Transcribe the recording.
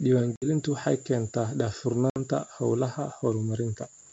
Diiwaangelintu waxay keentaa daahfurnaanta hawlaha horumarinta.